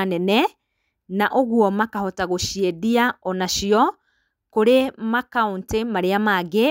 nene na ũguo makahota gũciendia onacio kũrĩ makaũntĩ marĩa mangĩ